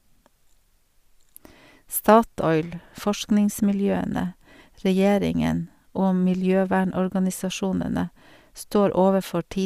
Statoil, forskningsmiljøene, regjeringen og miljøvernorganisasjonene står overfor